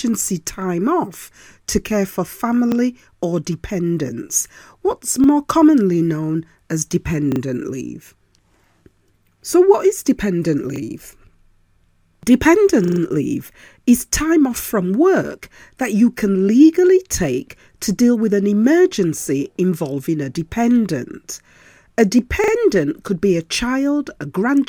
time off to care for family or dependents, what's more commonly known as dependent leave. So, what is dependent leave? Dependent leave is time off from work that you can legally take to deal with an emergency involving a dependent. A dependent could be a child, a